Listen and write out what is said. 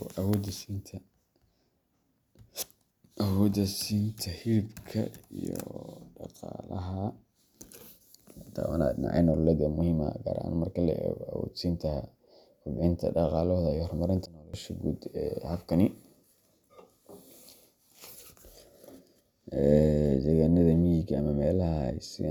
taabanaya dhinacyo nololeed oo muhiim ah, gaar ahaan marka la eego awood-siinta haweenka, kobcinta dhaqaalahooda, iyo horumarinta noloshooda guud. Habkani wuxuu si gaar ah ugu faa'iidaystaa haweenka ku nool deegaanada miyiga ama meelaha aan